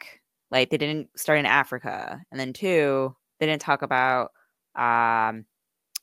like they didn't start in Africa. And then two, they didn't talk about um,